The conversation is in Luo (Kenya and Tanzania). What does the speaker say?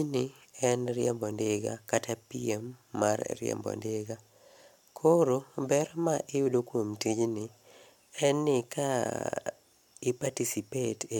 en rIembo ndiga kata piem mar riembo dinga. koro ber ma iyudo e tijni en ni ka i participate e